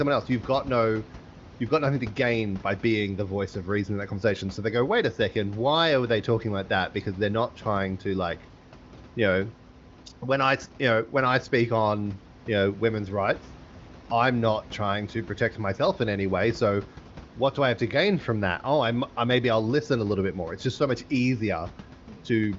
someone else, you've got no, you've got nothing to gain by being the voice of reason in that conversation. So they go, wait a second, why are they talking like that? Because they're not trying to like, you know, when I, you know, when I speak on, you know, women's rights, I'm not trying to protect myself in any way. So what do I have to gain from that? Oh, I'm, I maybe I'll listen a little bit more. It's just so much easier hmm. to